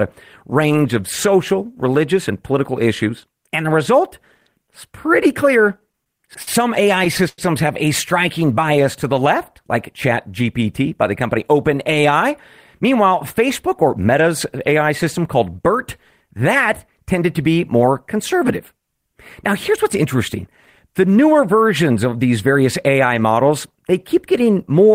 a range of social, religious, and political issues. And the result is pretty clear. Some AI systems have a striking bias to the left, like ChatGPT by the company OpenAI. Meanwhile, Facebook or Meta's AI system called BERT, that tended to be more conservative. Now, here's what's interesting. The newer versions of these various AI models, they keep getting more